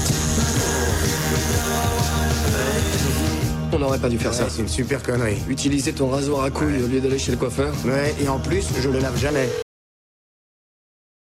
On n'aurait pas dû faire ça. C'est une super connerie. Utiliser ton rasoir à couilles au lieu d'aller chez le coiffeur. Ouais, et en plus, je le lave jamais. c'est